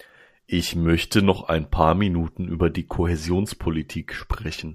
Ich möchte noch ein paar Minuten über die Kohäsionspolitik sprechen.